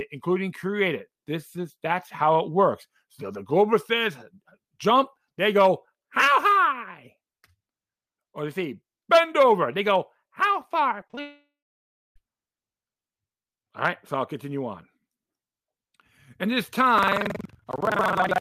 it, including create it. This is that's how it works. So the globalist says jump, they go, how high? Or they say, bend over, they go, how far, please? All right, so I'll continue on. And this time around, I think